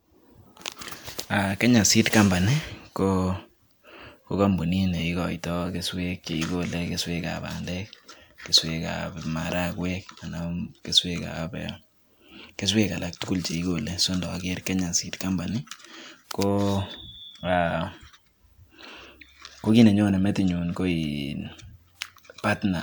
kenya seed company ko kampunit ne ikoito keswek chekikole, keswekab bandek, keswekab maragweek ana kesweekab e kesweek alak tugul chekikole so inager enya seed company kii ne nyone metinyun koin [s]partner anan